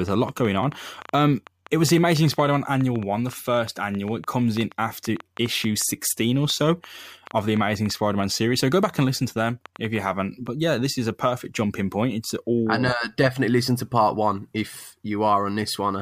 There's a lot going on. Um, it was the Amazing Spider-Man Annual One, the first annual. It comes in after issue sixteen or so of the Amazing Spider-Man series. So go back and listen to them if you haven't. But yeah, this is a perfect jumping point. It's all and uh, definitely listen to part one if you are on this one and